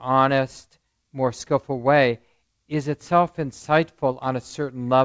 honest, more skillful way is itself insightful on a certain